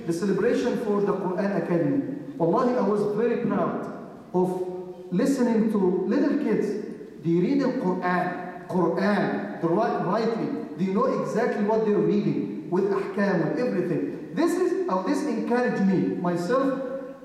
the celebration for the Quran Academy. Wallahi, I was very proud of listening to little kids. They read the Quran, Quran the right, rightly. They know exactly what they're reading with ahkam and everything. This is uh, this encouraged me, myself,